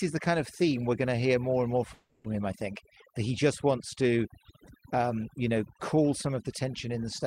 is the kind of theme we're going to hear more and more from him, I think, that he just wants to, um, you know, call some of the tension in the